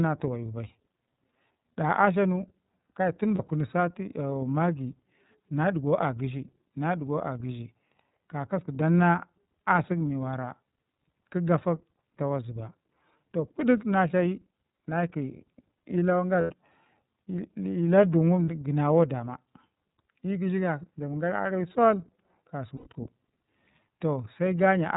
na tuwayu bai. Da a tlanu kaitun kunu sati maagi na ɗiguu a gəshi na ɗigau a gəshi kakasəka dan na kafa asək mi wara kə gafa takwas zəba pədik na tlayi na ki lardu ngum gənawu dama. Ii gəshi ga dlamin gara arawi suu, toh se ganja